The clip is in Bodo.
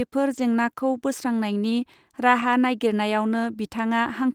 बेफोर जेंनाखौ बोस्रांनायनि राहा नायगिरनायावनो बिथाङा